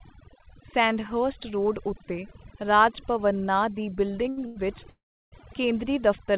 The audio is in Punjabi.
ਸੈਂਡਹਰਸਟ ਰੋਡ ਉਤੇ ਰਾਜ ਭਵਨ ਨਾਂ ਦੀ ਬਿਲਡਿੰਗ ਵਿਚ ਕੇਂਦਰੀ ਦਫਤਰ